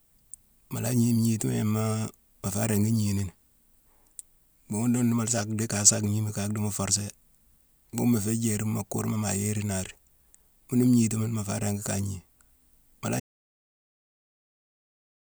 mu la gnii ngnitima yémma mu fa ringi gni nini, mbhunghune dong ni mu sa dhii ka sa gniimi ka diimi forsé, bhunghune mu fé jéyerine mu kurma ma yéyerine naari, mune ngniti mune mu fa ringi kaa gni. Mu la